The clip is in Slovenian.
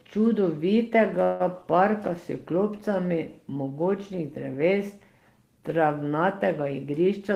čudovitega parka s klopcami, mogočnih dreves, travnatega igrišča